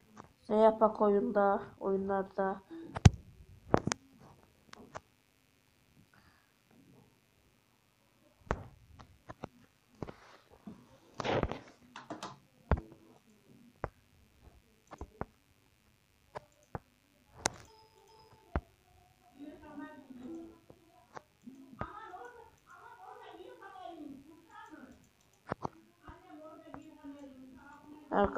Ne yapak oyunda, oyunlarda.